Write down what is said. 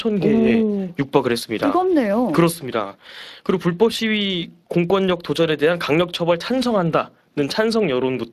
3천 개에 오. 육박을 했습니다. 뜨겁네요. 그렇습니다. 그리고 불법 시위 공권력 도전에 대한 강력 처벌 찬성한다. 찬성 여론부터